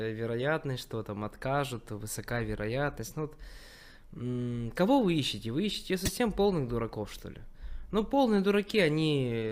э, вероятность, что там откажут, высока вероятность. Ну вот, м- кого вы ищете? Вы ищете совсем полных дураков, что ли? Ну, полные дураки, они